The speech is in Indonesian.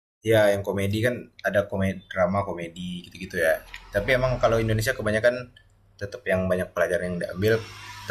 Ya, yang komedi kan ada komedi drama, komedi, gitu-gitu ya. Tapi emang kalau Indonesia kebanyakan tetap yang banyak pelajaran yang diambil.